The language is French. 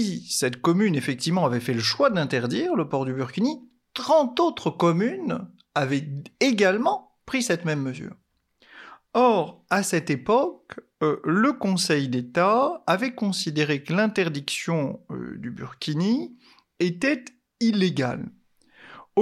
cette commune effectivement avait fait le choix d'interdire le port du burkini, 30 autres communes avaient également pris cette même mesure. Or, à cette époque, euh, le Conseil d'État avait considéré que l'interdiction euh, du burkini était illégale, au